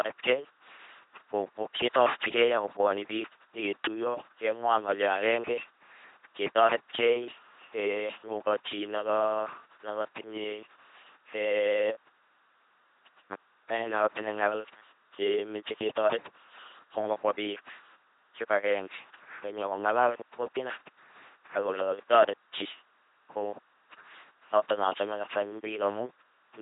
kei, ko- ko ketareti kei akopwani piik nyeketuiyo, kemwaa ngolyo akeng'e ketaret kei, ng'okachii nakaa nakatinye nakatinye ng'al che meche ketaret, ko ngopwa piik kipakeng'e akinyokong'alal kipkutine, akole kakitaret chi, ko notok na achame kapsa eng' piik amu